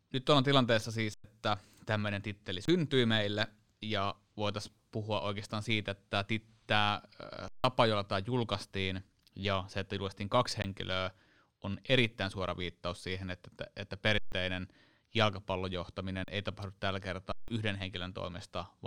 nyt ollaan tilanteessa siis, että tämmöinen titteli syntyy meille – ja voitaisiin puhua oikeastaan siitä, että tämä tapa, jolla tämä julkaistiin, ja se, että julkaistiin kaksi henkilöä, on erittäin suora viittaus siihen, että, että, että perinteinen jalkapallojohtaminen ei tapahdu tällä kertaa yhden henkilön toimesta,